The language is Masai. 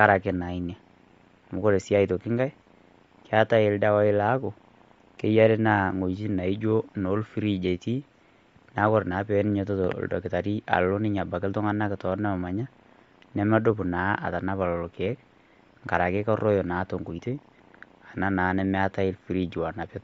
tenkaraki na Ina. Ore sii aitoki nkai keatai ildawai laaku keyare naa inwuetin oshi anaa olfrij etii neaku naa ore pee einyoitoto olkitari ninye alo ninye abaiki iltung'ana too innamanya , nemedup naa atanapa lelo keek, enkaraki keruoyo naa tenkoitoi ena naa nemeatai frij onapitai.